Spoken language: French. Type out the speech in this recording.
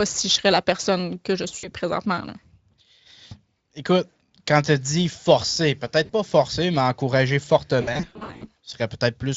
si je serais la personne que je suis présentement. Là écoute, quand tu dis forcer, peut-être pas forcer, mais encourager fortement, ce serait peut-être plus